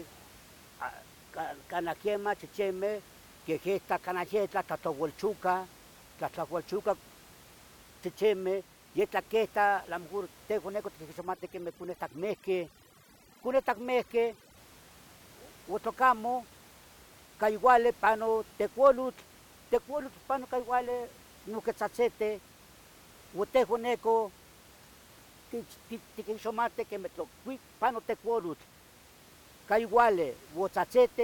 ca, canah quiemah chichimeh. quihyitah canah yetlah, tlahtlaulchucah, tlahtlaoulchucah. chichimeh, yetlah quetah la mejor, tehoun neco quihixmateh. cunetac mihqui, cunetac mihqui o tlocamo ca youale panu. tecolutl, tecolutl panu ica youale noihque tzahtzeteh. u tehju neco, tich, tich, tiquixumateh quemeh, tlo cui panu. tecolutl, ca youale o tzahtzitih,